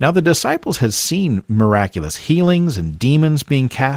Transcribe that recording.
Now, the disciples had seen miraculous healings and demons being cast